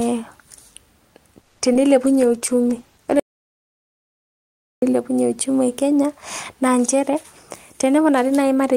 teneilepunye uchumi. Ore tenilepunye uchumi e Kenya naa nchere, tening'uraari naai matejo